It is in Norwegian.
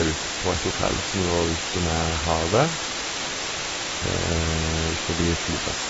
jeg utpå et hotell som lå ute med havet, ut forbi flyplassen